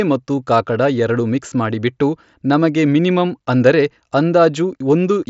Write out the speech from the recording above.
ಮತ್ತು ಕಾಕಡ ಎರಡು ಮಿಕ್ಸ್ ಮಾಡಿಬಿಟ್ಟು ನಮಗೆ ಮಿನಿಮಮ್ ಅಂದರೆ ಅಂದಾಜು ಒಂದು